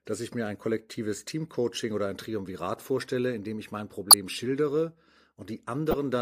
dass ich mir ein kollektives Teamcoaching oder ein Triumvirat vorstelle, in dem ich mein Problem schildere und die anderen